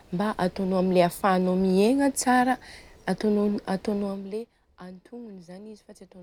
mba afahanô miegna tsara, atônô atônô am le atognina zany izy fa tsy atônô